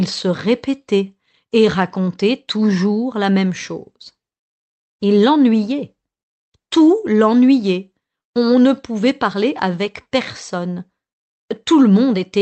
se répétait et racontait toujours la même chose. Il l'ennuyait. Tout l'ennuyait, on ne pouvait parler avec personne. Tout le monde était